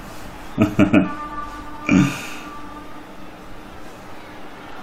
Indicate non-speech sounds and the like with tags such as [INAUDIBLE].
that. [LAUGHS]